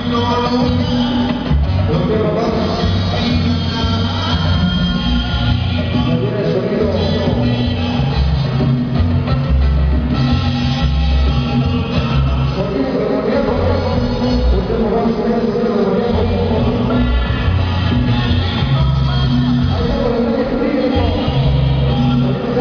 Thank you.